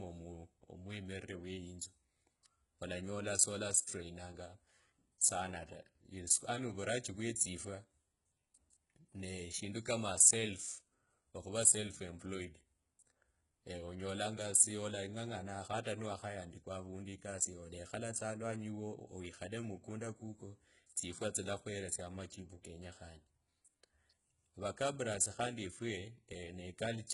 omwimiriri we eyitsu olanyola sola streinanga sana ta. Yii yani ovuraji bye tsifwe nee eshindu kama self, okhuva self employed onyolanga siolang’ang’anakho hata niwakhayandikwa avundu ekasi ewe olaekhala tsa alwanyi wuwo wikhale mukunda kukwo tsifwa tsilakhwelesya amajibu kenyekhane. Vakabarasi khandi efwe ne culture